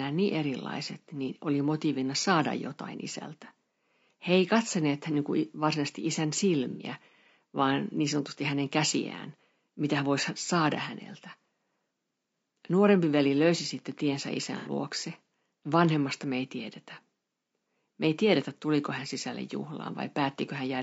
niin erilaiset, niin oli motiivina saada jotain isältä. He ei katsoneet niin kuin varsinaisesti isän silmiä, vaan niin sanotusti hänen käsiään, mitä hän voisi saada häneltä. Nuorempi veli löysi sitten tiensä isän luokse. Vanhemmasta me ei tiedetä. Me ei tiedetä, tuliko hän sisälle juhlaan vai päättikö hän jäädä